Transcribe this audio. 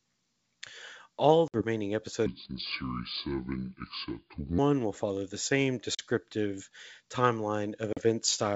all remaining episodes in series 7 except one will follow the same descriptive timeline of event style